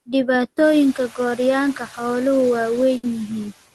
Dhibaatooyinka gooryaanka xooluhu waa weyn yihiin.